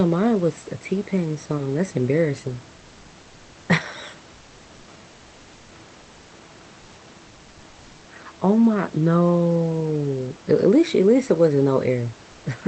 of mine was a T-Pain song. That's embarrassing. Oh my, no. At at least, at least it wasn't no air.